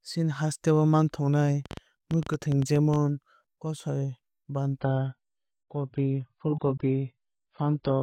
Chini hasteo manthognai mwkhwuitwng jemon kosoi banda copi full copi phantok